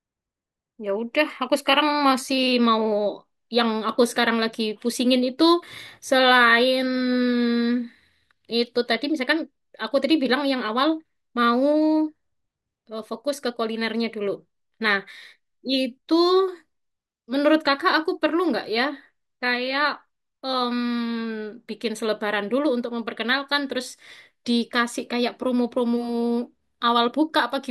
Ya udah, aku sekarang masih mau yang aku sekarang lagi pusingin itu selain itu tadi misalkan aku tadi bilang yang awal mau eh, fokus ke kulinernya dulu. Nah, itu menurut kakak aku perlu nggak ya kayak em, bikin selebaran dulu untuk memperkenalkan terus dikasih kayak promo-promo awal buka apa